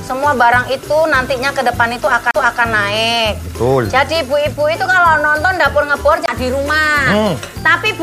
semua barang itu nantinya ke depan itu akan naik. Betul. Jadi ibu-ibu itu kalau nonton dapur ngebor masak di rumah, hmm. tapi